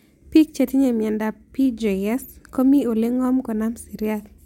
Piko che tinye miando ab PJS komii ole ng'om konam siriat